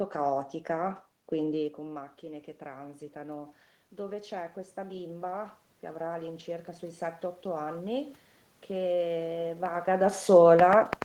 caotica, quindi con macchine che transitano, dove c'è questa bimba che avrà all'incirca sui 7-8 anni che vaga da sola,